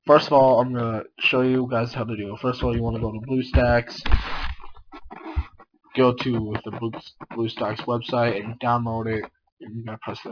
first of all, I'm going to show you guys how to do it. First of all, you want to go to BlueStacks, go to the BlueStacks website and download it. And you're going to press